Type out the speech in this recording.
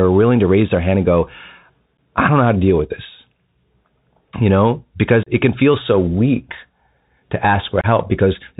were willing to raise their hand and go, I don't know how to deal with this. You know, because it can feel so weak to ask for help because,